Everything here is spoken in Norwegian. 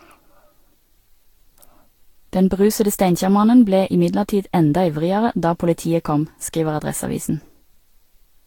Den berusede Steinkjer-mannen ble imidlertid enda ivrigere da politiet kom , skriver Adresseavisen.